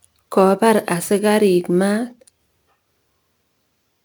Kopar asikarik maat.